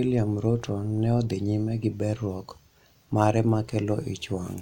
William Ruto ne odhi nyime gi berruok mare ma kelo ichwang'